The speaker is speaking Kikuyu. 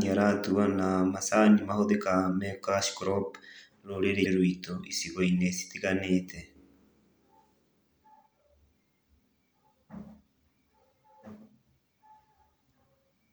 aratua na macani mahũthĩkaga nĩ cash crop rũrĩrĩinĩ rwitũ icigoinĩ citiganĩte.